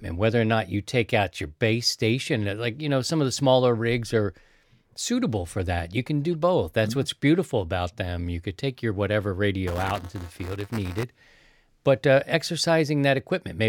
whether or not you take out your base station. Uh, like, you know, some of the smaller rigs are suitable for that. You can do both. That's mm-hmm. what's beautiful about them. You could take your whatever radio out into the field if needed. But uh, exercising that equipment, maybe